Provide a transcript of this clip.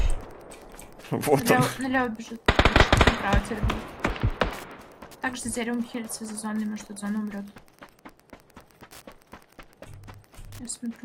Вот налево, он. Налево бежит. Направо теперь. Также за деревом хилится за зоной, может, от умрет смотрю.